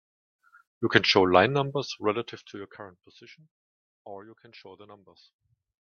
You can show line numbers relative to your current position, or you can show the numbers.